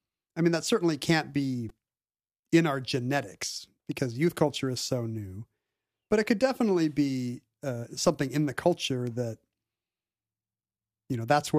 I mean, that certainly can't be in our genetics because youth culture is so new, but it could definitely be uh, something in the culture that you know that's